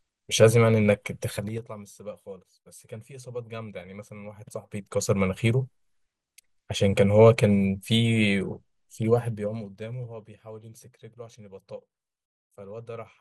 مش لازم يعني انك تخليه يطلع من السباق خالص بس كان في اصابات جامدة يعني مثلا واحد صاحبي اتكسر مناخيره عشان كان هو كان في في واحد بيعوم قدامه وهو بيحاول يمسك رجله عشان يبطئه فالواد ده راح